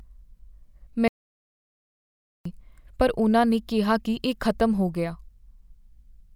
ਮੈਨੂੰ ਸੀ ਪਰ ਉਨ੍ਹਾਂ ਨੇ ਕਿਹਾ ਕੀ ਇਹ ਖ਼ਤਮ ਹੋ ਗਿਆ।